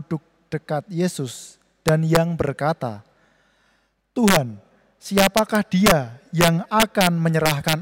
duduk dekat Yesus dan yang berkata, "Tuhan, siapakah dia yang akan menyerahkan